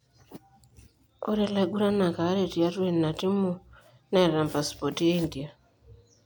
Ore laiguranak are tiatua ina timu neta mpaspoti e India.